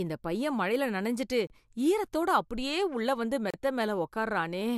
இந்த பையன் மழைல நனைஞ்சுட்டு ஈரத்தோட அப்படியே உள்ள வந்து மெத்தை மேல உட்காருறானே.